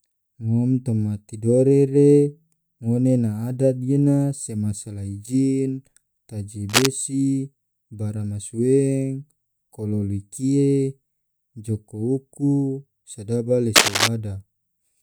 Ngom toma tidore re ngone na adat gena sema salai jin, taji besi, baramasuen, kololi kie, joko uku, sodaba leso bada.